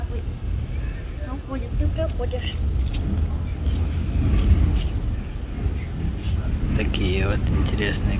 А там ходит, ты проходишь. Такие вот интересные